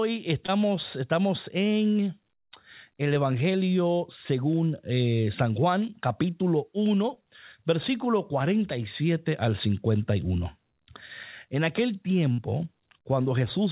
hoy estamos, estamos en el Evangelio según eh, San Juan, capítulo 1, versículo 47 al 51. En aquel tiempo, cuando Jesús